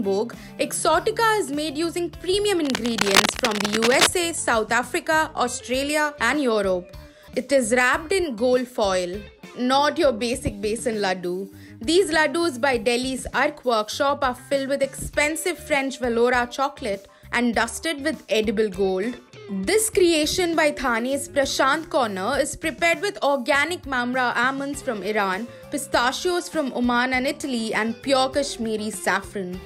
Exotica is made using premium ingredients from the USA, South Africa, Australia, and Europe. It is wrapped in gold foil, not your basic besan laddu. These laddus by Delhi's Ark workshop are filled with expensive French Valrhona chocolate and dusted with edible gold. This creation by Thane's Prashant Corner is prepared with organic Mamra almonds from Iran, pistachios from Oman and Italy, and pure Kashmiri saffron.